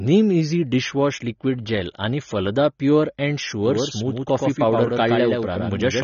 निमईझी dishwash liquid gel आनी Phalada pure and sure smooth coffee powder काडल्या उपरांत म्हज्या